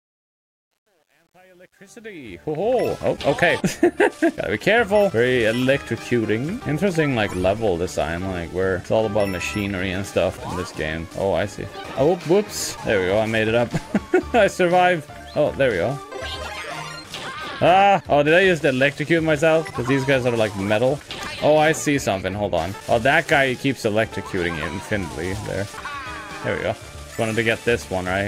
it. Aha, bubble anti-electricity. Ho ho. Oh, okay. Gotta be careful. Very electrocuting. Interesting like level design, like where it's all about machinery and stuff in this game. Oh, I see. Oh, whoops. There we go. I made it up. I survive. Oh, there we go. Ah! Oh, did I just electrocute myself? Because these guys are like metal. Oh, I see something. Hold on. Oh, that guy keeps electrocuting it infinitely. There. There we go. Just wanted to get this one right